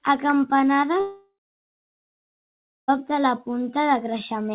acampanades prop de la punta de creixement.